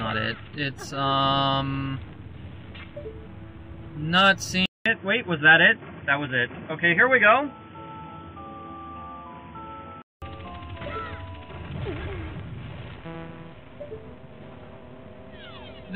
not it. It's, um... Not seeing it. Wait, was that it? That was it. Okay, here we go.